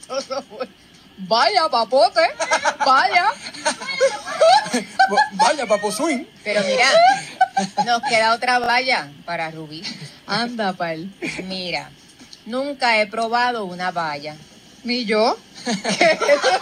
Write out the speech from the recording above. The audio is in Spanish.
Vaya, papote, vaya. vaya, papo swing. Pero mira, nos queda otra vaya para Rubí. Anda, pal. Mira, nunca he probado una valla. ¿Ni yo?